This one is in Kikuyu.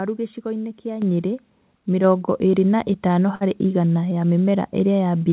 Waru gĩcigo-inĩ kĩa Nyeri, mĩrongo ĩrĩ na ĩtano harĩ igana ya mĩmera ĩrĩa yaambire